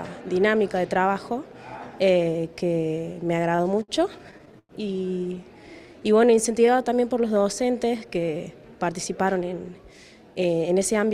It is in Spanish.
dinámica de trabajo eh, que me agradó mucho y, bueno, incentivado también por los docentes que participaron en, eh, en ese ámbito